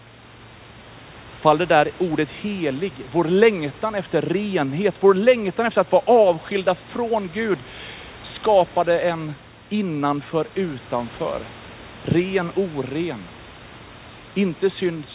Fall det där ordet helig, vår längtan efter renhet, vår längtan efter att vara avskilda från Gud, skapade en innanför, utanför. Ren, oren. Inte synd,